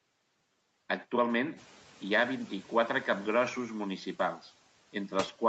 Actualment, hi ha vint-i-quatre capgrossos municipals, entre els